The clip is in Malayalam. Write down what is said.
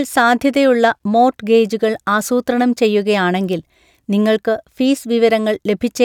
സാധ്യതയുള്ള മോർട്ട്ഗേജുകൾ ആസൂത്രണം ചെയ്യുകയാണെങ്കിൽ, നിങ്ങൾക്ക് ഫീസ് വിവരങ്ങൾ ലഭിച്ചേക്കാൻ